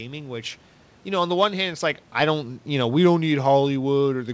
gaming which you know, on the one hand, it's like, I don't, you know, we don't need Hollywood or the